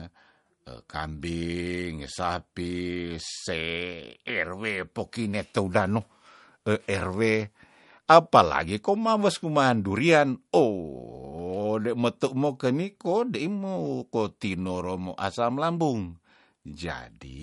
ekambing esapi se rw poki ne toudano eh rw apa lagi komawes kuman durian oh de mo teu mo keni ko dei mou kotinoro mo asam lambung jadi